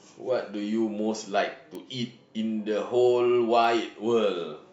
what do you most like to eat in the whole wide world